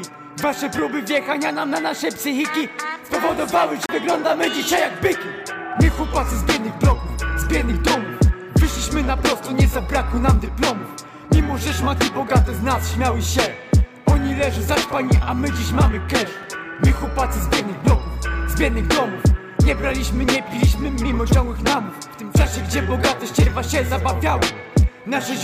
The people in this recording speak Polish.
Wasze próby wjechania nam na nasze psychiki Spowodowały, wyglądamy dzisiaj jak byki Nie chłopacy z biednych bloków biednych domów Wyszliśmy na prosto, nie zabrakło nam dyplomów Mimo, że szmaty bogate z nas śmiały się Oni leżą pani a my dziś mamy cash My chłopacy z biednych bloków, z biednych domów Nie braliśmy, nie piliśmy, mimo ciągłych namów W tym czasie, gdzie bogate ścierwa się zabawiały Nasze